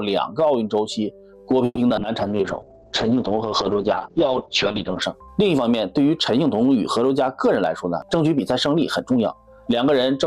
两个奥运周期国乒的难缠对手。陈幸同和何卓佳要全力争胜。另一方面，对于陈幸同与何卓佳个人来说呢，争取比赛胜利很重要。两个人正